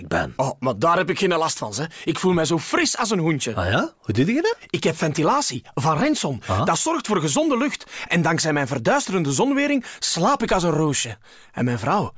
ben. Oh, maar daar heb ik geen last van, hè. Ik voel mij zo fris als een hoentje. Ah ja? Hoe doe je dat? Ik heb ventilatie van Renson. Dat zorgt voor gezonde lucht. En dankzij mijn verduisterende zonwering slaap ik als een roosje. En mijn vrouw,